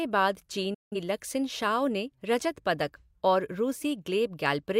बाद चीन Luxon Zhou ने रजत पदक और रूसी ग्लेब गैल्परिन